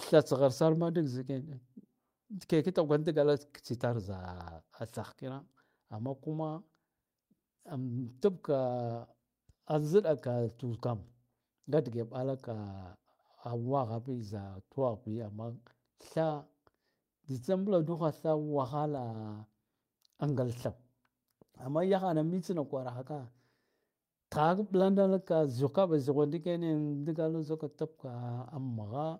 Thatsghrsarma zik ndiken ai tke kitakwan dagalk tsitar za a thakh kina amma kuma tabkar a zɗaka thukam nga dike mɓalaka waghabi za twagh bi amma tha zitsa mbladagha tha wahhala a ngal tho amma yathana mitsna kwarahaka tkhahak mɓladala ka zighw kava ziwine ndikenan dgala zika ammgha